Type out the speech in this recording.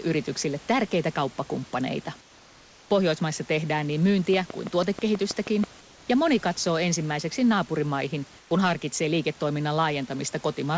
yrityksille tärkeitä kauppakumppaneita. Pohjoismaissa tehdään niin myyntiä kuin tuotekehitystäkin, ja moni katsoo ensimmäiseksi naapurimaihin, kun harkitsee liiketoiminnan laajentamista kotimaan